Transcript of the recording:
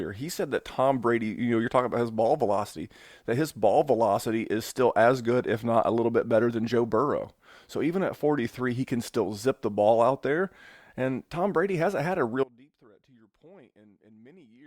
He said that Tom Brady, you know, you're talking about his ball velocity, that his ball velocity is still as good, if not a little bit better than Joe Burrow. So even at 43, he can still zip the ball out there. And Tom Brady hasn't had a real